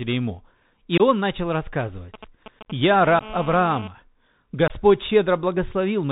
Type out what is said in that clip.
ему. И он начал рассказывать. «Я раб Авраама. Господь щедро благословил